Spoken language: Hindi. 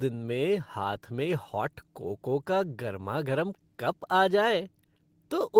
दिन में हाथ में हॉट कोको का गर्मागरम कप आ जाए तो